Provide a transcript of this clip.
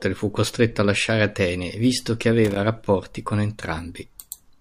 fu costretto a lasciare Atene visto che aveva rapporti con entrambi.